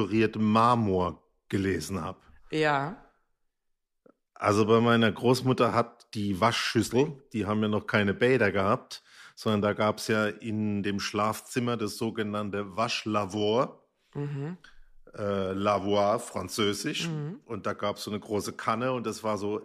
Marmor gelesen habe. Ja. Also bei meiner Großmutter hat die Waschschüssel, die haben ja noch keine Bäder gehabt, sondern da gab es ja in dem Schlafzimmer das sogenannte Waschlavor. Mhm. Äh, Lavoir, französisch. Mhm. Und da gab es so eine große Kanne und das war so